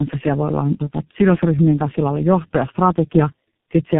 kanssa, siellä voi olla tota, sidosryhmien kanssa, siellä olla johto ja strategia. Sitten